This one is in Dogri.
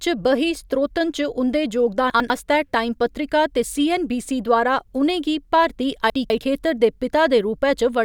च बही, स्त्रोतन च उं'दे जोगदान आस्तै टाइम पत्रिका ते सी.ऐन्न.बी.सी. द्वारा उ'नें गी 'भारती आईटी खेतर दे पिता' दे रूपै च